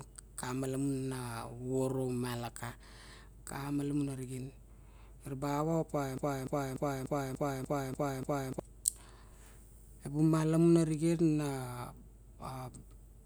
kamalamun na voro mealaka kamalamun na rixen era ba opa ebung mala bung narixen na